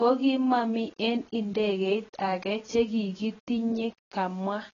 kokimomi eng idegeit age chekikitinye," kamwa.